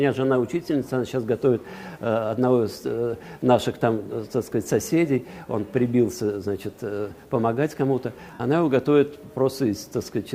меня жена учительница, она сейчас готовит э, одного из э, наших там, э, так сказать, соседей, он прибился, значит, э, помогать кому-то. Она его готовит просто из, так сказать,